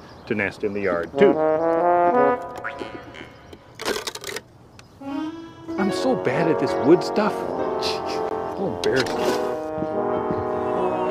to nest in the yard too. I'm so bad at this wood stuff. Oh, embarrassing.